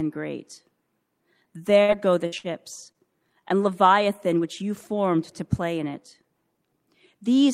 and great. There go the ships, and Leviathan, which you formed to play in it. These